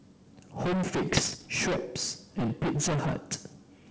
Home Fix Schweppes and Pizza Hut